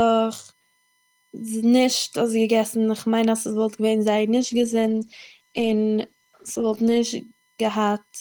איך, נישט עס געגעסן, איך מיין עס ס'וואלט געוועהן זייער נישט געזונט און ס'וואלט נישט געהאט